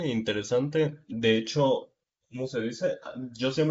e interesante. De hecho, ¿cómo se dice? Ah, Yo siempre